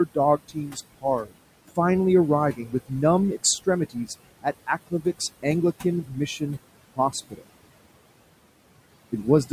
dog teams hard, finally arriving with numb extremities at Aklavik's Anglican Mission Hospital it was